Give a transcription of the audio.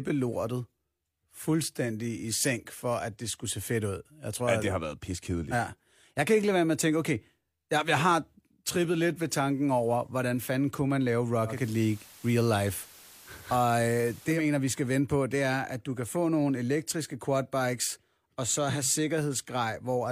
lortet fuldstændig i sænk, for at det skulle se fedt ud. Jeg tror, ja, at... det har været piskedeligt. Ja. Jeg kan ikke lade være med at tænke, okay, jeg, jeg har trippet lidt ved tanken over, hvordan fanden kunne man lave Rocket League real life? Og øh, det, jeg mener, vi skal vende på, det er, at du kan få nogle elektriske quadbikes, og så have sikkerhedsgrej, hvor